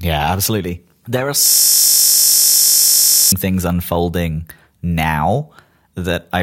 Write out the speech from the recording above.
Yeah, absolutely. There are so things unfolding now that I